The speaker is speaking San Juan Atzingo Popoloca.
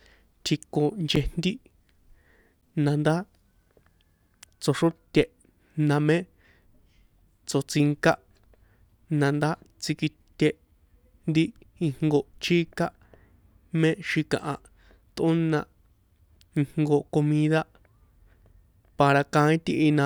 tjiko nchejntí nadá tsoxróte na mé tsoṭsinká nadá tsikitse ri ijnko chika mé xikaha tꞌóna ijnko comida para kaín tihi na